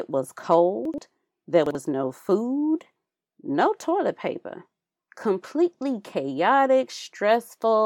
was cold, there was no food, no toilet paper, completely chaotic, stressful,